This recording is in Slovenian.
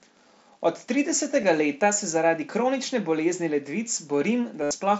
Od tridesetega leta se zaradi kronične bolezni ledvic borim, sploh